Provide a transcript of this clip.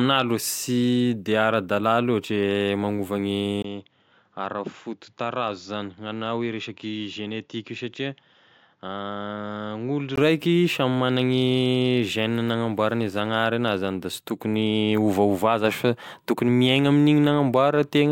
amignahy aloha sy de ara-dala loatry e magova gne ara-fototarazo zany na hoe resaky genetiky io satria gn'olo raiky samy magnany gene nagnamboarane zagnahary anazy zany da sy tokony ovaovà zash fa tokony miaigna amign'igny nanamboara ategna